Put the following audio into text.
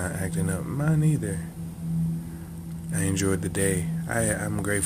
not acting up. Mine either. I enjoyed the day. I, I'm grateful